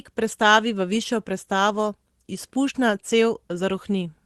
prestavi v višjo prestavo, izpušna cev zarohni.